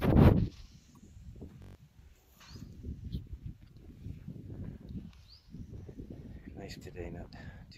Nice today, not